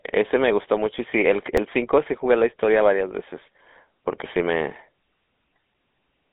ese me gustó mucho. Y sí, el, el 5 sí jugué la historia varias veces. Porque sí me,